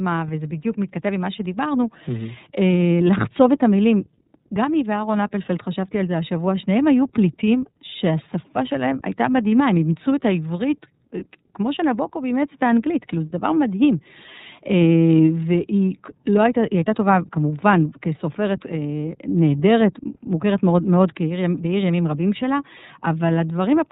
וזה בדיוק מתכתב עם מה שדיברנו, mm-hmm. לחצוב את המילים, גם היא ואהרון אפלפלד, חשבתי על זה השבוע, שניהם היו פליטים שהשפה שלהם הייתה מדהימה, הם אימצו את העברית אה, כמו שנבוקוב אימץ את האנגלית, כאילו, זה דבר מדהים. אה, והיא לא הייתה, היא הייתה טובה, כמובן, כסופרת אה, נהדרת, מוכרת מאוד, מאוד כעיר, בעיר ימים רבים שלה, אבל הדברים